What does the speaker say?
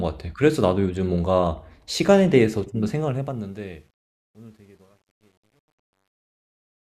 것 같아. 그래서 나도 요즘 뭔가 시간에 대해서 좀 더 생각을 해봤는데 오늘 되게 너랑 이렇게 얘기해보니까